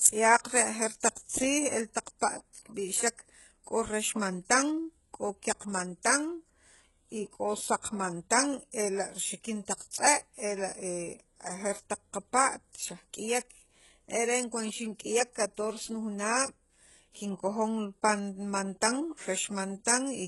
qatz'yaq re ajeer taq tziij el taq pa't kib'ixek k'o rax mantan, k'o kyaq mantan y k'o saq mantan ela' li xikin taq tz'e' ela' ajeer taq qapa't xajk'iyek, e r'en chuando xink'iyek cators ni junaab' kinkojon li pan kinkojn rax mantan y